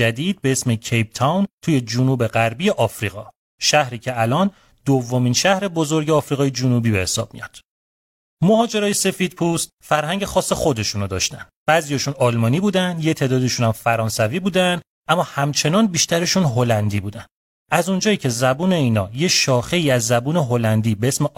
جدید به اسم کیپ تاون توی جنوب غربی آفریقا شهری که الان دومین شهر بزرگ آفریقای جنوبی به حساب میاد مهاجرای سفید پوست فرهنگ خاص خودشونو داشتن. بعضیشون آلمانی بودن، یه تعدادشون هم فرانسوی بودن، اما همچنان بیشترشون هلندی بودن. از اونجایی که زبون اینا یه شاخه ای از زبون هلندی به اسم